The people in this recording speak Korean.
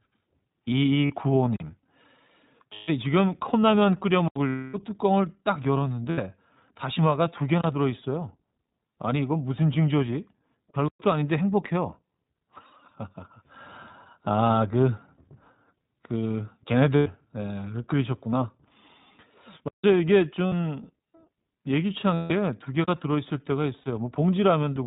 2295님. 차디, 지금 컵라면 끓여 먹으려고 뚜껑을 딱 열었는데 다시마가 두 개나 들어있어요. 아니, 이건 무슨 징조지? 별것도 아닌데 행복해요. 아, 그, 그, 걔네들. 예, 그 끓이셨구나. 맞아요. 이게 좀 예기치 않게 두 개가 들어있을 때가 있어요. 뭐 봉지 라면도